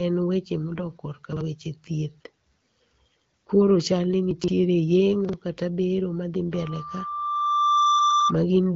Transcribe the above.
en weche modok korka weche thieth. Koro chal ni nitie re yeng'o kata bero maadhi mbele ka magin